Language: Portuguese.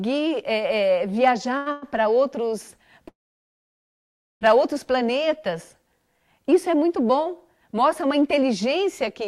é, é, viajar para outros, outros planetas, isso é muito bom. Mostra uma inteligência que,